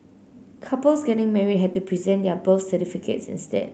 couples getting married had to present their birth certificates instead